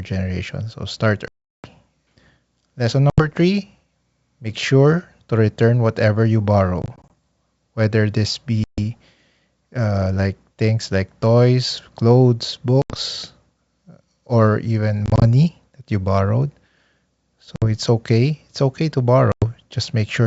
generation. So start Lesson number three: make sure to return whatever you borrow, whether this be uh, like things like toys, clothes, books, or even money that you borrowed. So it's okay. It's okay to borrow, just make sure